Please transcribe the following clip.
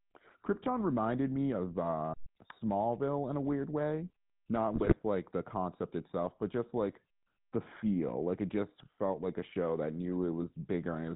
Krypton reminded me of uh, Smallville in a weird way, not with like the concept itself, but just like the feel. Like it just felt like a show that knew it was bigger and it was